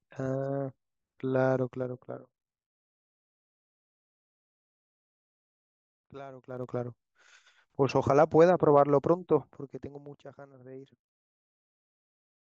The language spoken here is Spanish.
Ah, claro, claro, claro. Claro, claro, claro. Pues ojalá pueda probarlo pronto, porque tengo muchas ganas de ir.